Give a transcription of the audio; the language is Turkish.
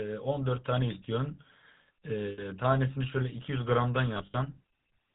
e, 14 tane istiyorsun. E, tanesini şöyle 200 gramdan yapsan